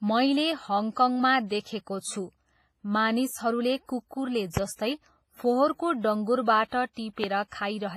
मैले हङकङमा देखेको छु, मानिसहरूले कुकुरले जस्तै फोहोरको डङ्गुरबाट टिपेर खाइरहेका